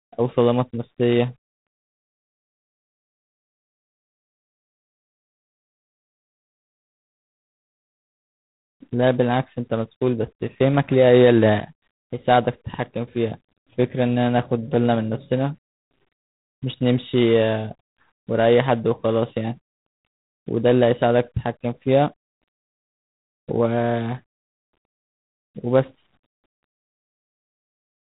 أو صدمات نفسية لا بالعكس أنت مسؤول بس فهمك ليها هي اللي هيساعدك تتحكم فيها الفكرة إننا ناخد بالنا من نفسنا مش نمشي آه، ورا أي حد وخلاص يعني وده اللي هيساعدك تتحكم فيها و... وبس